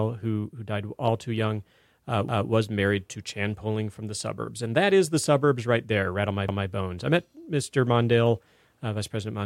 who who died all too young, uh, was married to Chan Poling from the suburbs, and that is the suburbs right there. Rattle My Bones. I met Mr. Mondale, uh, Vice President